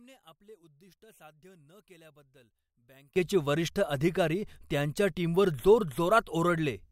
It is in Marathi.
आपले उद्दिष्ट साध्य न केल्याबद्दल बँकेचे वरिष्ठ अधिकारी त्यांच्या टीमवर जोरजोरात ओरडले.